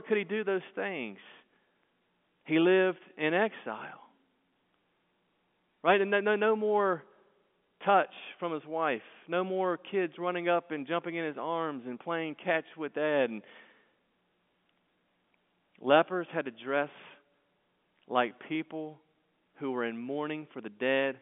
could he do those things. He lived in exile. Right? And no, no, more touch from his wife. No more kids running up and jumping in his arms and playing catch with Ed. And lepers had to dress like people who were in mourning for the dead